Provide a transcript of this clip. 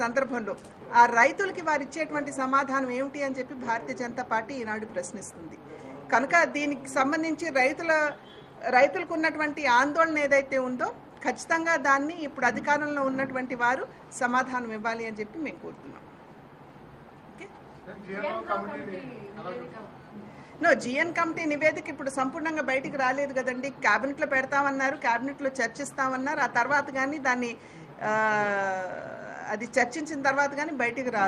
సందర్భంలో ఆ రైతులకి వారు ఇచ్చేటువంటి సమాధానం ఏమిటి అని చెప్పి భారతీయ జనతా పార్టీ ఈనాడు ప్రశ్నిస్తుంది కనుక దీనికి సంబంధించి రైతుల రైతులకు ఉన్నటువంటి ఆందోళన ఏదైతే ఉందో ఖచ్చితంగా దాన్ని ఇప్పుడు అధికారంలో ఉన్నటువంటి వారు సమాధానం ఇవ్వాలి అని చెప్పి మేము కోరుతున్నాం నో జిఎన్ కమిటీ నివేదిక ఇప్పుడు సంపూర్ణంగా బయటికి రాలేదు కదండి క్యాబినెట్లో పెడతామన్నారు క్యాబినెట్లో చర్చిస్తామన్నారు ఆ తర్వాత కానీ దాన్ని అది చర్చించిన తర్వాత కానీ బయటికి